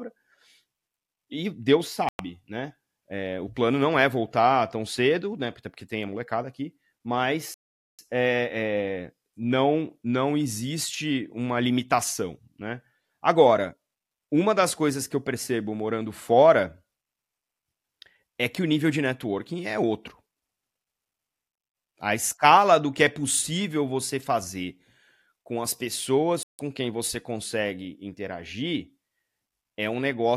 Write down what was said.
E Deus sabe, né? É, o plano não é voltar tão cedo, né? Porque tem a molecada aqui, mas é, é, não, não existe uma limitação, né? Agora, uma das coisas que eu percebo morando fora é que o nível de networking é outro. A escala do que é possível você fazer com as pessoas com quem você consegue interagir é um